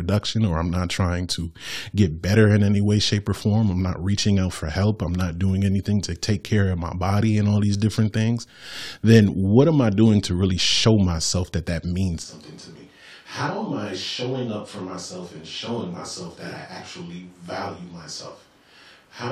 production or I'm not trying to get better in any way shape or form, I'm not reaching out for help, I'm not doing anything to take care of my body and all these different things, then what am I doing to really show myself that that means something to me? How am I showing up for myself and showing myself that I actually value myself? How